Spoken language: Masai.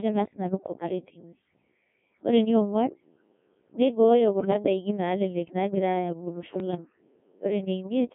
ajo naa sinanu cooperatives. Ore enionkuan neibooyo kuna daikin naalelek naagirai aayau olosho lang'. Ore ene imiet